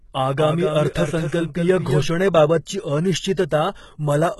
आगामी अर्थसंकल्पीय घोषणेबाबतची अनिश्चितता मला